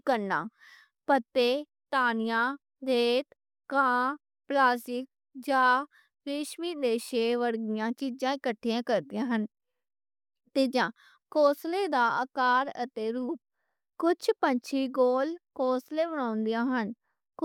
کرنا: پتے، تانیاں، ریت، کانے، پلاسٹک جاں ریشمی دے شے ورگیاں چیزاں اکٹھی کردے ہن۔ تیجا، کوسلے دا اکار اتے روپ: کجھ پنچھی گول کوسلے بناؤن دے ہن،